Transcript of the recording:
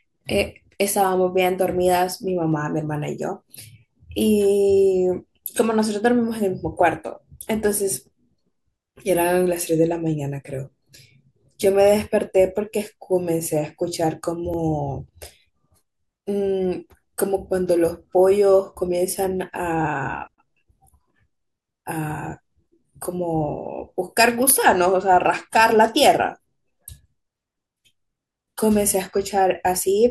eh, estábamos bien dormidas mi mamá, mi hermana y yo. Y como nosotros dormimos en el mismo cuarto, entonces eran las 3 de la mañana, creo. Yo me desperté porque comencé a escuchar como, mm, como cuando los pollos comienzan a, a como buscar gusanos, o sea, rascar la tierra. Comencé a escuchar así,